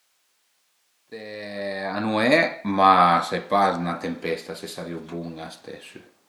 A nuè, ma sai pa s'na tempesta së sarìu bun a ste sü